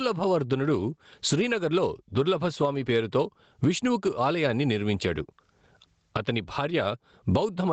దుర్లభవర్ధనుడు, శ్రీనగర్లో దుర్లభస్వామి పేరుతో విష్ణువుకు ఆలయాన్ని నిర్మించాడు, అతని భార్య బౌద్ధ